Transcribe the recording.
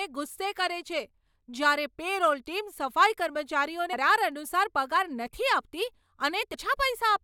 ગુસ્સે કરે છે જ્યારે પે રોલ ટીમ સફાઈ કર્મચારીઓને કરાર અનુસાર પગાર નથી આપતી અને ઓછા પૈસા આપે